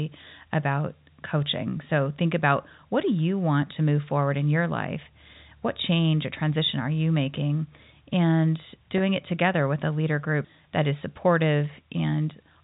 about coaching. So think about what do you want to move forward in your life? What change or transition are you making? And doing it together with a leader group that is supportive and